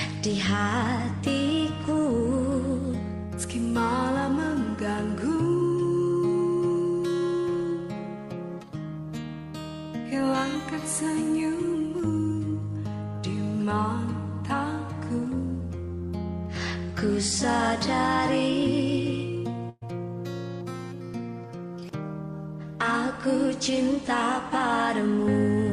di hatiku senyummu di mataku Ku sadari Aku cinta padamu